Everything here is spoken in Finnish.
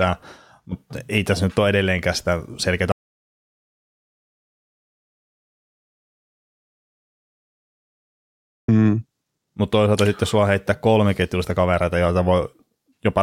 mutta ei tässä nyt ole edelleenkään sitä selkeää Mm. Mutta toisaalta sitten sua heittää kolme ketjullista kavereita, joita voi jopa